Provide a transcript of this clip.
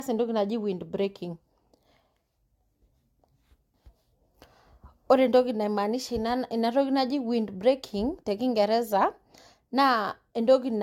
ntoki naaji wind breaking ore entoki nasimamisha wind breaking tee kingereza naa entoki